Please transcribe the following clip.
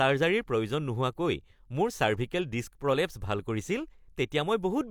ছাৰ্জাৰীৰ প্ৰয়োজন নোহোৱাকৈ মোৰ চাৰ্ভিকেল ডিস্ক প্ৰলেপ্স ভাল কৰিছিল তেতিয়া মই বহুত